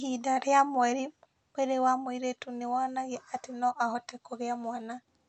ihinda rĩa mweri, mwĩrĩ wa mũirĩtu nĩ wonanagia atĩ no ahote kũgĩa mwana.